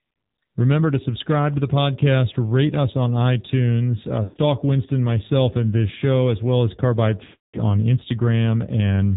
Remember to subscribe to the podcast, rate us on iTunes, uh, stalk Winston, myself, and this show, as well as Carbide on Instagram. And